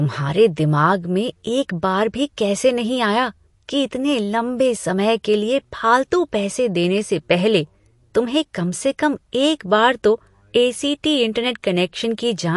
तुम्हारे दिमाग में एक बार भी कैसे नहीं आया कि इतने लंबे समय के लिए फालतू पैसे देने से पहले तुम्हें कम से कम एक बार तो ए.सी.टी. इंटरनेट कनेक्शन की